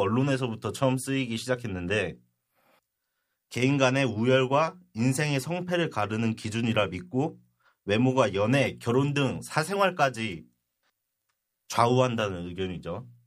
언론에서부터 처음 쓰이기 시작했는데 개인 간의 우열과 인생의 성패를 가르는 기준이라 믿고 외모가 연애, 결혼 등 사생활까지 좌우한다는 의견이죠.